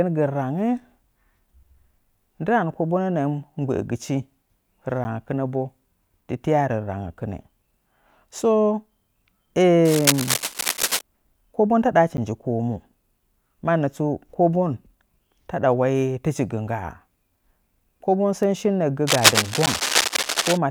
gɨ rarangngɨ, ndɨɗangən kobonə nəə mgbəəgɨchi, rarangngəkɨnə bo tiiya rə rarangngəkɨnɨ. So, kobon taɗa hɨchi nji komu, mannə tsu kobon taɗa wai tɨchi gɨ nggaa kobon sən shiye gəgə gaa dɨn bwang ko ma